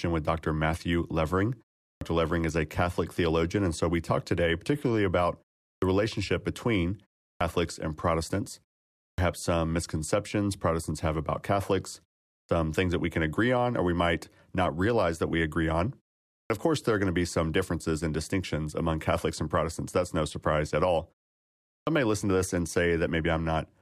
with Dr. Matthew Levering. Dr. Levering is a Catholic theologian, and so we talk today particularly about the relationship between Catholics and Protestants, perhaps some misconceptions Protestants have about Catholics, some things that we can agree on or we might not realize that we agree on. of course, there are going to be some differences and distinctions among Catholics and Protestants. That's no surprise at all. Some may listen to this and say that maybe I'm not